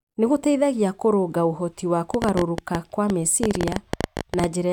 nĩ gũteithagia kũrũnga ũhoti wa kũgarũrũka kwa meciria na njĩra